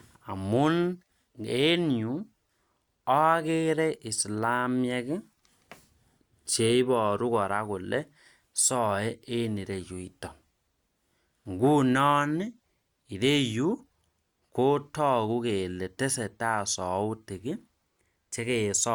amun en Yu agere islamiek cheiboru kora Kole SAE en ireyuton ngunon ireyu kotagu kele tesetai sautik chekeyae